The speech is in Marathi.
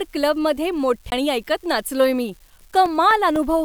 क्लबमध्ये मोठ्याने गाणी ऐकत नाचलोय मी. कमाल अनुभव